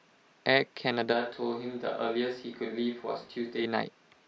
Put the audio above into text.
Air Canada told him the earliest he could leave was Tuesday night